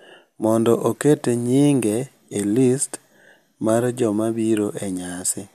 Mondo oket nyinge e list mar joma biro e nyasi .